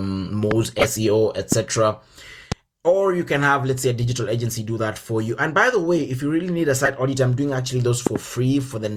um, Moz SEO, etc. Or you can have, let's say, a digital agency do that for you. And by the way, if you really need a site audit, I'm doing actually those for free for the